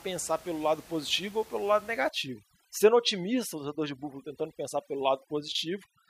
pensar pelo lado positivo ou pelo lado negativo. Sendo otimista, o torcedor de búfalo tentando pensar pelo lado positivo,